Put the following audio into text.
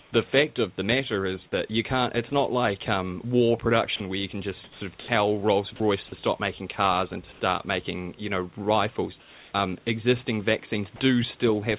the fact of the matter is that you can't. It's not like um, war production where you can just sort of tell Rolls Royce to stop making cars and to start making you know rifles. Um, existing vaccines do still have